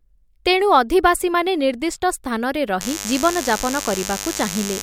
ତେଣୁ ଅଧିବାସୀମାନେ ନିର୍ଦ୍ଦିଷ୍ଟ ସ୍ଥାନରେ ରହି ଜୀବନଯାପନ କରିବାକୁ ଚାହିଁଲେ